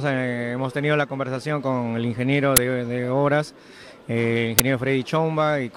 eh, hemos tenido la conversación con el ingeniero de, de obras, el ingeniero Freddy Chomba, y